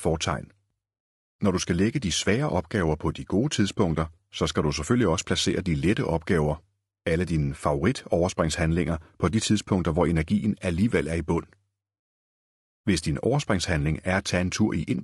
fortegn. Når du skal lægge de svære opgaver på de gode tidspunkter, så skal du selvfølgelig også placere de lette opgaver, alle dine favorit overspringshandlinger, på de tidspunkter, hvor energien alligevel er i bund – hvis din overspringshandling er at tage en tur i